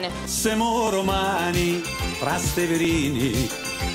Siamo romani, trasteverini,